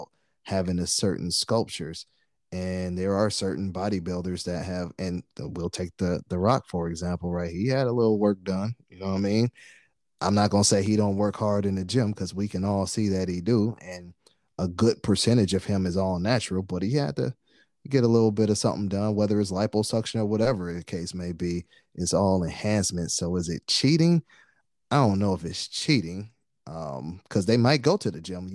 having a certain sculptures. And there are certain bodybuilders that have, and we'll take the the Rock for example, right? He had a little work done. You know what I mean? I'm not gonna say he don't work hard in the gym because we can all see that he do, and a good percentage of him is all natural. But he had to get a little bit of something done, whether it's liposuction or whatever the case may be. It's all enhancement. So is it cheating? I don't know if it's cheating because um, they might go to the gym.